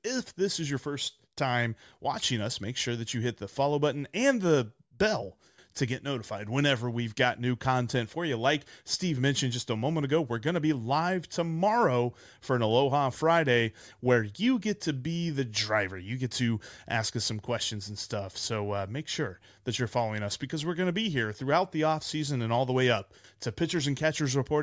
If this is your first time watching us, make sure that you hit the follow button and the bell to get notified whenever we've got new content for you. Like Steve mentioned just a moment ago, we're going to be live tomorrow for an Aloha Friday where you get to be the driver. You get to ask us some questions and stuff. So uh, make sure that you're following us because we're going to be here throughout the off season and all the way up to pitchers and catchers reporting